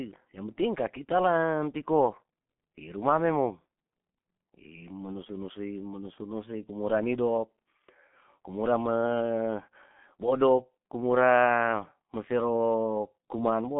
yang penting ka kitalan tiko tirumamemu i menusu nusui menusu nusui kumuruan idop kumurame bodok kumura mesero kumaan